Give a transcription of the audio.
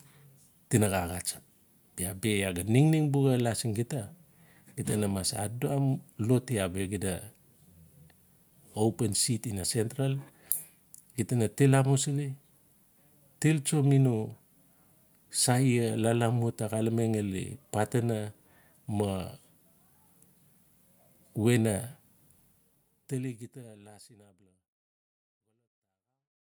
tinaxa xatsap. Bia bi iaa ga ningning xatsap la siin gita-gita na mas adodo loti abia xida open seat ina sentral. gita na til amusili, tiltso mi no sa ia lalamua ta xalame ngali patinai ma we na tali gita la siin abala xolot ta axau